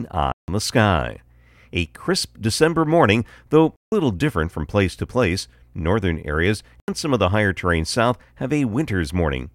An Eye on the Sky. A crisp December morning, though little different from place to place. Northern areas and some of the higher terrain south have a winter's morning,